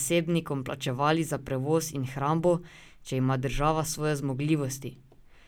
zasebnikom plačevali za prevoz in hrambo, če ima država svoje zmogljivosti?